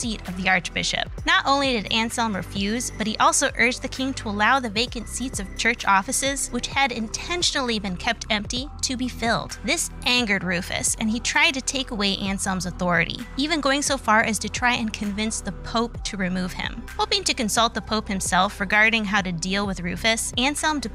seat of the archbishop. Not only did Anselm refuse, but he also urged the king to allow the vacant seats of church offices, which had intentionally been kept empty, to be filled. This angered Rufus, and he tried to take away Anselm's authority, even going so far as to try and convince the Pope to remove him. Hoping to consult the Pope himself regarding how to deal with Rufus, Anselm